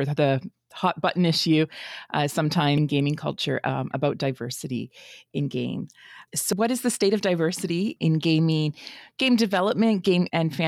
the hot button issue uh, sometimes in gaming culture um, about diversity in game. So, what is the state of diversity in gaming, game development, game and